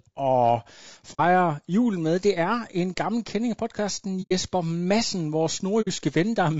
at fejre julen med. Det er en gammel kending af podcasten, Jesper Massen, vores nordjyske ven, der er